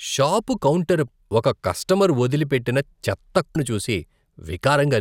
shop కౌంటరుపై ఒక customer వదిలిపెట్టిన చెత్త కుప్పను చూసి వికారం